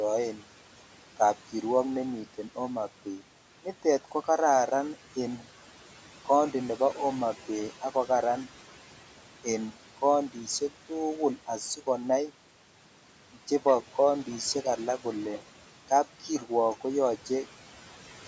kapkirwok nemiten Homa Bay ,nitet kokararan kapkirwok nemiten Homa Bay akokaran en kountisiek tugul asikonai chebo kauntisiek alak kole kapkirwok koyoche